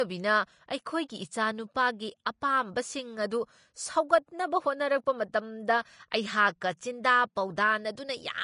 ꯂꯣꯏꯅꯕꯤꯅ ꯑꯩꯈꯣꯏꯒꯤ ꯏꯆꯥꯅꯨꯄꯥꯒꯤ ꯑꯄꯥꯝꯕꯁꯤꯡ ꯑꯗꯨ ꯁꯧꯒꯠꯅꯕ ꯍꯣꯠꯅꯔꯛꯄ ꯃꯇꯝꯗ ꯑꯩꯍꯥꯛꯀ ꯆꯤꯟꯗꯥ ꯄꯥꯎꯗꯥꯅꯗꯨꯅ